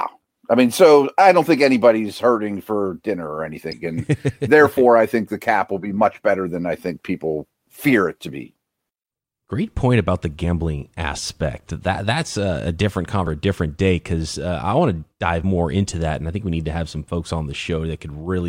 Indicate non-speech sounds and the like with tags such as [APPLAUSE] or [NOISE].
i mean so i don't think anybody's hurting for dinner or anything league and [LAUGHS] therefore i think the cap will be much better than i think people fear it to be Great point about the gambling aspect. That that's a, a different conversation for a different day because uh, I want to dive more into that, and I think we need to have some folks on the show that could really